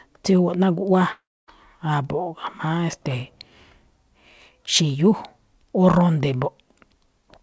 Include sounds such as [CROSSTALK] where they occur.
tsí júwa̱ꞌ ná guꞌwáá, a̱bo̱ꞌ ga̱jma̱á, e̱ste̱e̱, [HESITATION] xi̱yú, o ro̱nde̱ mbo̱ꞌ.